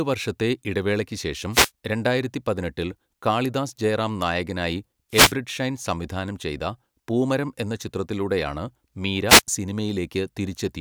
വർഷത്തെ ഇടവേളയ്ക്ക് ശേഷം, രണ്ടായിരത്തി പതിനെട്ടിൽ കാളിദാസ് ജയറാം നായകനായി എബ്രിഡ് ഷൈൻ സംവിധാനം ചെയ്ത 'പൂമരം' എന്ന ചിത്രത്തിലൂടെയാണ് മീര സിനിമയിലേക്ക് തിരിച്ചെത്തിയത്.